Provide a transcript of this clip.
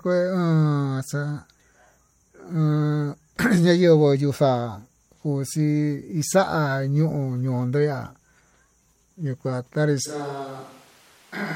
kue o'on xa'a o'on ñayenguó yuu xa'a uxi ixa'a ño'o ño'o ndeá yuxa kuni xa'a ajan